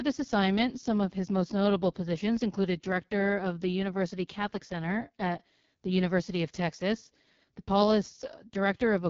this assignment, some of his most notable positions included director of the University Catholic Center at the University of Texas, the Paulist uh, director of